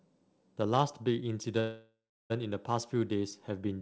the last big incident in the past few days have been